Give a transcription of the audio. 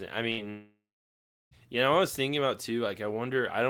I mean, you know, I was thinking about too. Like, I wonder. I don't